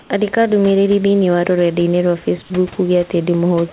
Andĩka ndũmĩrĩri thĩinĩ wa rũrenda-inī rũa facebook ũũge atĩ ndĩ mũhũũtu